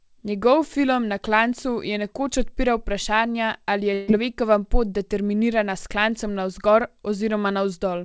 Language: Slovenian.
Njegov film na Klancu je nekoč odpiral vprašanja, ali je človekova pot determinirana s klancem navzgor oziroma navzdol.